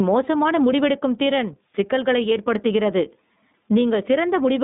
மோசமான முடிவெடுக்கும் திறன் சிக்கல்களை ஏற்படுத்துகிறது, நீங்கள் சிறந்த